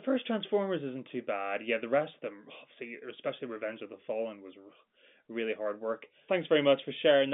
first Transformers isn't too bad. Yeah, the rest of them, obviously, especially Revenge of the Fallen, was really hard work. Thanks very much for sharing